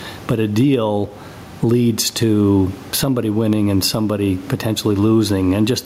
but a deal leads to somebody winning and somebody potentially losing, and just